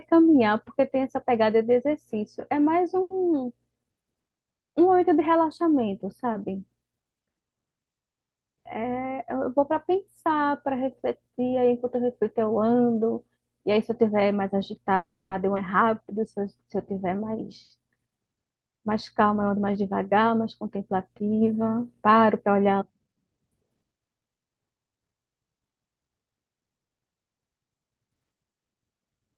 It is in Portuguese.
caminhar, porque tem essa pegada de exercício. É mais um, um momento de relaxamento, sabe? É, eu vou para pensar, para refletir, aí enquanto eu reflito eu ando, e aí se eu tiver mais agitada eu mais rápido, se eu, se eu tiver mais, mais calma eu ando mais devagar, mais contemplativa, paro para olhar.